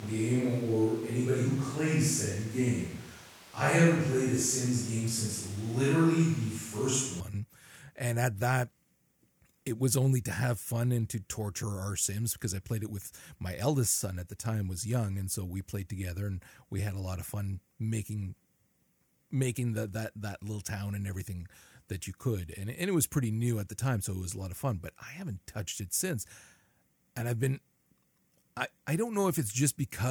game or anybody who plays said game I haven't played a Sims game since literally the first one. And at that, it was only to have fun and to torture our Sims because I played it with my eldest son at the time was young. And so we played together and we had a lot of fun making making the, that that little town and everything that you could. And, and it was pretty new at the time, so it was a lot of fun. But I haven't touched it since. And I've been I, I don't know if it's just because